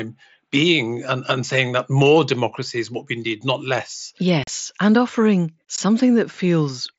being and, and saying that more democracy is what we need not less yes and offering something that feels